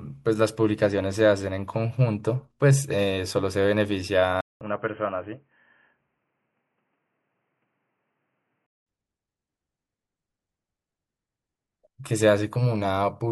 pues las publicaciones se hacen en conjunto, pues eh, solo se beneficia una persona, ¿sí? Que se hace como una